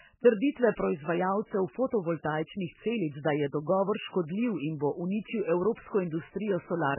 Trditve proizvajalcev fotovoltaičnih celic, da je dogovor škodljiv in bo uničil evropsko industrijo solarnih